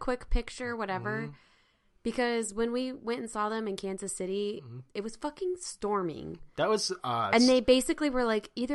quick picture, whatever. Mm-hmm because when we went and saw them in Kansas City, mm-hmm. it was fucking storming. That was uh, and they basically were like either